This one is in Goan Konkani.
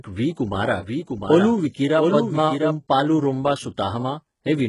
व्ही. कुमाराक, 'पलू विकिरा पद्मा उम पालू रोंबा सुताहमा?' हें